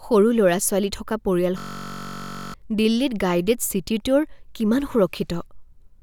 সৰু ল'ৰা ছোৱালী থকা পৰিয়ালসমূহৰ দিল্লীত গাইডেড চিটি ট্যুৰ কিমান সুৰক্ষিত?